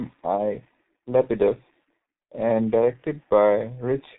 I. Lapidus and directed by Rich